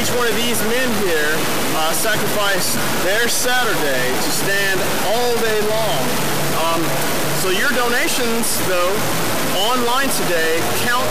Each one of these men here uh, sacrificed their Saturday to stand all day long. Um, so your donations, though, online today count